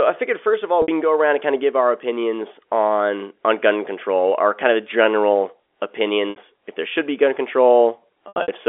I figured first of all we can go around and kind of give our opinions on on gun control, our kind of general opinions if there should be gun control, uh, if